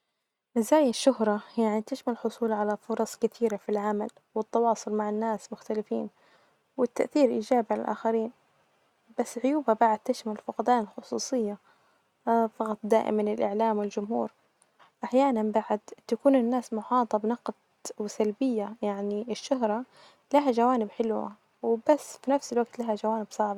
مزايا الشهرة يعني تشمل الحصول علي فرص كثيرة في العمل والتواصل مع الناس مختلفين والتأثير إيجابي علي الآخرين ،بس عيوبها بعد تشمل فقدان خصوصية، ظغط دائم من الإعلام والجمهور، أحيانا بعد تكون الناس محاطة بنقد وسلبية يعني الشهرة لها جوانب حلوة وبس، في نفس الوقت لها جوانب صعبة